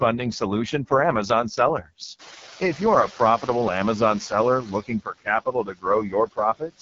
funding solution for Amazon sellers. If you're a profitable Amazon seller looking for capital to grow your profits,